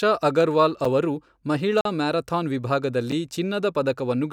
ಅಗರ್ವಾಲ್ ಅವರು ಮಹಿಳಾ ಮ್ಯಾರಥಾನ್ ವಿಭಾಗದಲ್ಲಿ ಚಿನ್ನದ ಪದಕವನ್ನು